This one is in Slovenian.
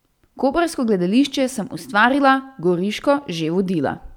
Koprsko gledališče sem ustvarila, goriško že vodila.